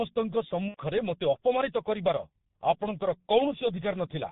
ସମସ୍ତଙ୍କ ସମ୍ମୁଖରେ ମୋତେ ଅପମାନିତ କରିବାର ଆପଣଙ୍କର କୌଣସି ଅଧିକାର ନଥିଲା।